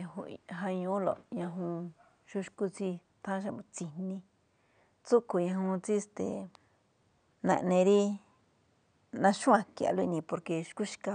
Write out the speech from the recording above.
ja̱ñúúlo̱ꞌ, ñajuun xó xu̱kú tsí nutháán xa̱bo̱ tsi̱jní, tsúꞌkhue̱n ñajuun tsí esteeꞌ, naꞌne rí naxúu̱nꞌ a̱kia̱nꞌlóꞌ iꞌnii̱, porke xu̱kú